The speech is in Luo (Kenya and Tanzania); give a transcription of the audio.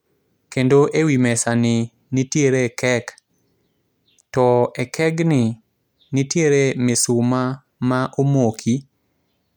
Kendo ewi mesa ni nitiere kek to e kegni nitiere misuma ma omoki